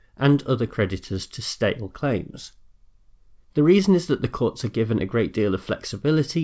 and other creditors to stale claims. The reason is that the courts are given a great deal of flexibility